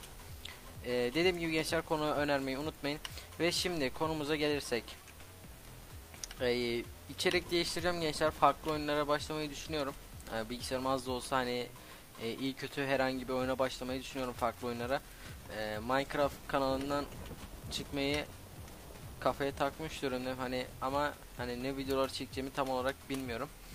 Ee, dediğim gibi gençler konu önermeyi unutmayın. Ve şimdi konumuza gelirsek. Ee, içerik değiştireceğim gençler. Farklı oyunlara başlamayı düşünüyorum. Ee, bilgisayarım az da olsa hani e, iyi kötü herhangi bir oyuna başlamayı düşünüyorum farklı oyunlara. Ee, Minecraft kanalından çıkmayı kafaya takmış durumda hani ama hani ne videolar çekeceğimi tam olarak bilmiyorum.